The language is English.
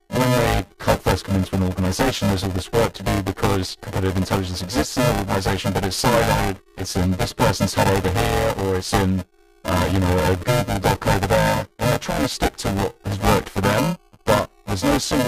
when they come, first come into an organization. There's all this work to do because competitive intelligence exists in the organization, but it's siloed. It's in this person's head over here, or it's in, uh, you know, a Google doc over there. And they're trying to stick to what has worked for them but there's no single